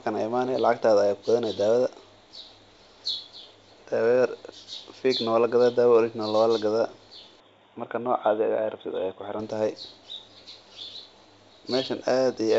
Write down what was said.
lagama helo marka meeshan ayaa